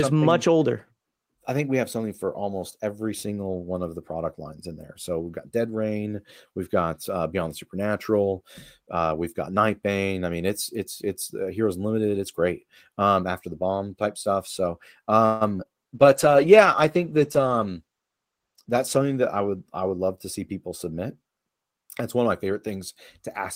was much older. I think we have something for almost every single one of the product lines in there. So we've got Dead Reign, we've got uh, Beyond the Supernatural, uh, we've got Nightbane. I mean, it's it's it's uh, Heroes Unlimited. It's great um, after the bomb type stuff. So, um, but uh, yeah, I think that um, that's something that I would I would love to see people submit that's one of my favorite things to ask